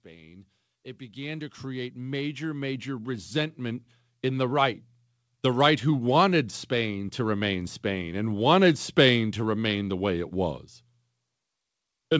Spain. It began to create major, major resentment in the right. The right who wanted Spain to remain Spain and wanted Spain to remain the way it was. And